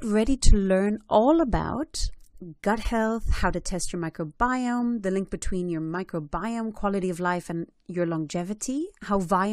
ready to learn all about gut health, how to test your microbiome, the link between your microbiome, quality of life, and your longevity, how Viome